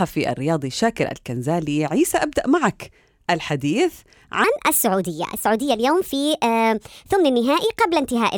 الرياضي شاكر الكنزالي عيسى ابدا معك الحديث عن السعودية السعودية اليوم في آه، ثمن النهائي قبل انتهاء